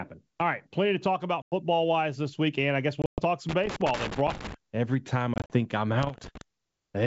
happen. All right, plenty to talk about football wise this week, and I guess we'll have to talk some baseball. They brought every time I think I'm out, they